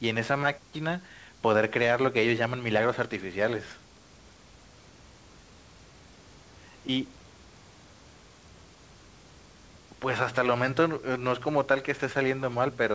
y en esa máquina poder crear lo que ellos llaman milagros artificiales. Y pues hasta el momento no no es como tal que esté saliendo mal,